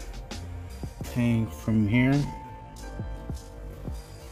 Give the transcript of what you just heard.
hang from here